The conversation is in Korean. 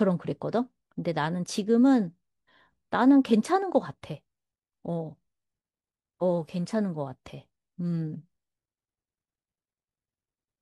그랬거든? 근데 나는 지금은, 나는 괜찮은 것 같아. 어, 어, 괜찮은 것 같아. 음,